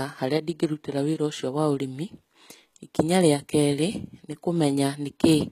harĩa ndingĩrutĩra wĩra ũcio wa ũrĩmi. Ikinya rĩa kerĩ nĩ kũmenya nĩkĩĩ